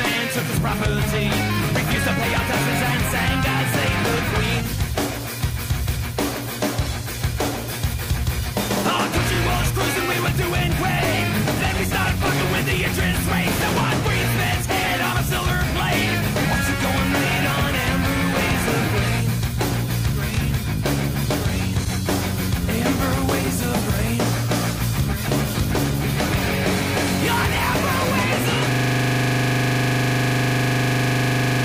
man, took his property, refused to pay our taxes and sang.